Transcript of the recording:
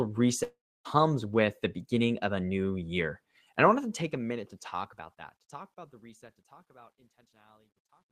reset comes with the beginning of a new year. And I wanted to take a minute to talk about that, to talk about the reset, to talk about intentionality, to talk about